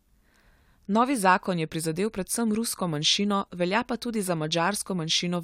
Novi zakon je prizadel predvsem rusko manjšino, velja pa tudi za madžarsko manjšino